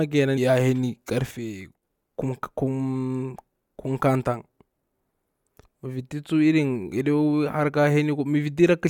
ata ya heni karfe kun kun ka tan, mi vir ta irin ya ɗe kwa harka heni wa, mi vir ta ira